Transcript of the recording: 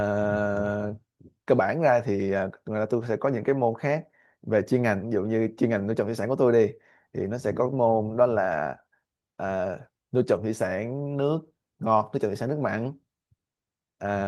ờ, cơ bản ra thì ờ, ngoài ra tôi sẽ có những cái môn khác về chuyên ngành ví dụ như chuyên ngành nuôi trồng thủy sản của tôi đi thì nó sẽ có môn đó là ờ, nuôi trồng thủy sản nước ngọt nuôi trồng thủy sản nước mặn à,